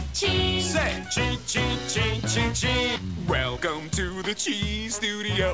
the cheese studio.